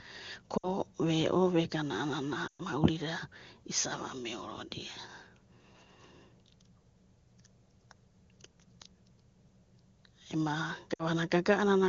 ko ve'o vegana a'anana maurida isa va'meorodia. Ema gavana gaga'anana